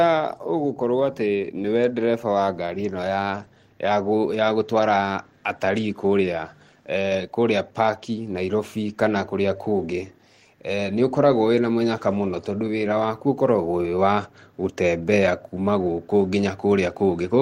ũgũkorwo atĩ nĩ we ndereba wa ngari ĩno ya ya gũtwara atari kũrĩa Kũrĩa park Nairobi kana kũrĩa kũngĩ, nĩ ũkoragwo wĩ na mũnyaka mũno tondũ wĩra waku ũkoragwo wĩ wa gũ tembea kuuma gũkũ nginya kũrĩa kũngĩ.